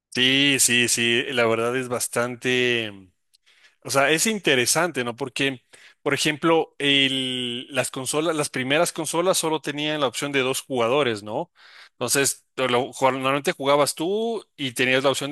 Sí, sí, sí, la verdad es bastante... O sea, es interesante, ¿no? Porque, por ejemplo, el- las consolas, las primeras consolas solo tenían la opción de dos jugadores, ¿no? Entonces, lo- lo- jug- normalmente jugabas tú y tenías la opción